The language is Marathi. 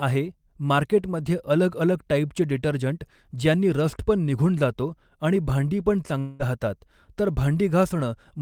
आहे मार्केटमधे अलग अलग टाईपचे डिटर्जंट ज्यांनी रस्ट पण निघून जातो आणि भांडी पण चांगली राहतात तर भांडी घासणं